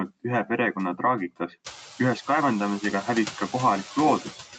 ainult ühe perekonna traagikas - ühes kaevandamisega hävib ka kohalik loodus.